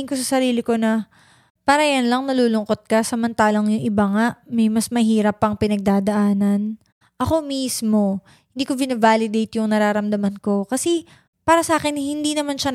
ko sa sarili ko na para yan lang nalulungkot ka samantalang yung iba nga may mas mahirap pang pinagdadaanan. Ako mismo, hindi ko vinavalidate yung nararamdaman ko kasi para sa akin, hindi naman siya